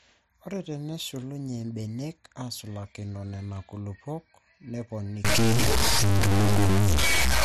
Ore tenesulunye mbenek aasulakino Nena kulupuok neponiki entulugumi.